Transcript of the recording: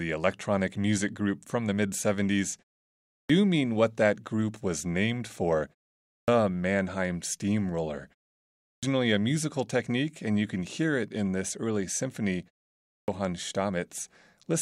the electronic music group from the mid 70s, but do mean what that group was named for the Mannheim Steamroller. originally a musical technique, and you can hear it in this early symphony Johann Stamitz.